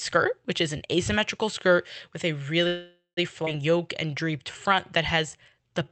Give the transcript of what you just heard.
skirt, which is an asymmetrical skirt with a really flattering yoke and draped front that has the